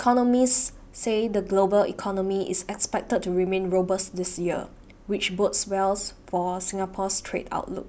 economists say the global economy is expected to remain robust this year which bodes wells for Singapore's trade outlook